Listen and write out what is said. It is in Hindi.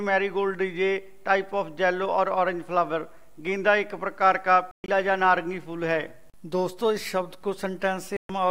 मैरीगोल्ड ये टाइप ऑफ येलो और ऑरेंज फ्लावर गेंदा एक प्रकार का पीला या नारंगी फूल है दोस्तों इस शब्द को सेंटेंस से हम और